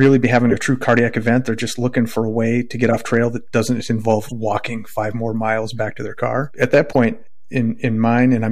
really be having a true cardiac event. They're just looking for a way to get off trail that doesn't involve walking five more miles back to their car. At that point, in in mine, and I'm